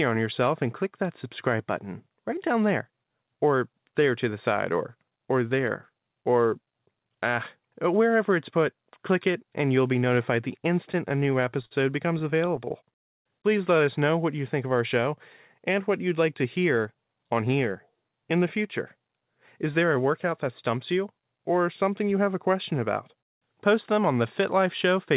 on yourself and click that subscribe button right down there. Or there to the side, or or there, or ah, wherever it's put, click it and you'll be notified the instant a new episode becomes available. Please let us know what you think of our show and what you'd like to hear on here in the future. Is there a workout that stumps you, or something you have a question about? Post them on the Fit Life Show